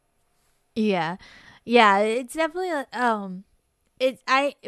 Yeah, yeah. It's definitely uh, um, it's I